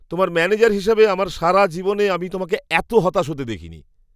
তোমার ম্যানেজার হিসেবে আমার সারা জীবনে আমি তোমাকে এত হতাশ হতে দেখিনি।